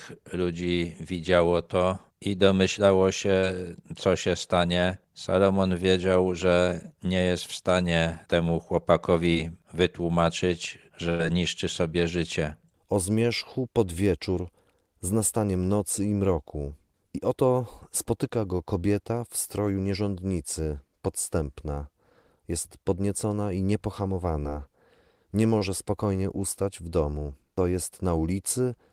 ludzi widziało to, i domyślało się, co się stanie. Salomon wiedział, że nie jest w stanie temu chłopakowi wytłumaczyć, że niszczy sobie życie. O zmierzchu pod wieczór, z nastaniem nocy i mroku. I oto spotyka go kobieta w stroju nierządnicy, podstępna. Jest podniecona i niepohamowana. Nie może spokojnie ustać w domu. To jest na ulicy,